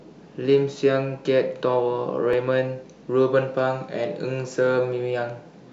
Lim Siang Keat Raymond Ruben Pang and Ng Ser